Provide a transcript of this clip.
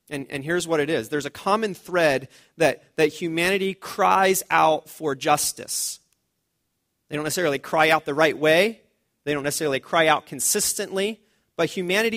And, and here's what it is there's a common thread that, that humanity cries out for justice. They don't necessarily cry out the right way, they don't necessarily cry out consistently, but humanity